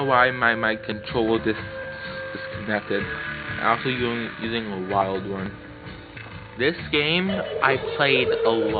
why my, my controller dis, dis disconnected. I'm also using, using a wild one. This game, I played a lot.